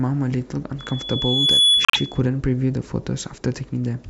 mom A little uncomfortable that she couldn't preview the photos after taking them